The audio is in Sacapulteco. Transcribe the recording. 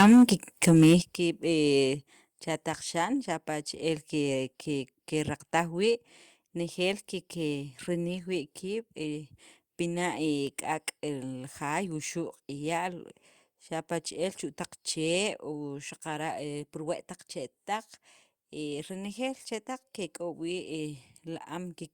am kikemij kiib' he cha taq xan xapa' che'el keraqtaj wii', nejeel kike rinij wii' kiib' he pina' k'ak' li jaay wuxu' q'ewa'l xapa' che'el chu' taq chee', o xaqara' he pirwe' taq chetaq, he renejeel chetaq ke k'ob' wii', he li am